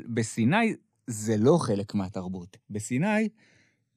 בסיני זה לא חלק מהתרבות. בסיני,